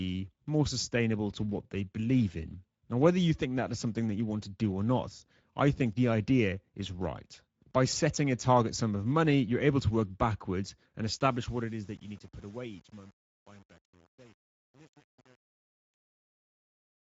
be more sustainable to what they believe in. Now, whether you think that is something that you want to do or not, I think the idea is right. By setting a target sum of money, you're able to work backwards and establish what it is that you need to put away each month by investing and saving. And this lets you know that you're on track and will also keep